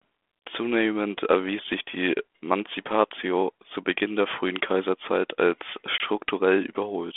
Zunehmend erwies sich die "mancipatio" zu Beginn der frühen Kaiserzeit als strukturell überholt.